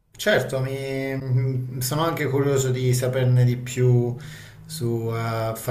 Certo, mi, mm, sono anche curioso di saperne di più su eh, fare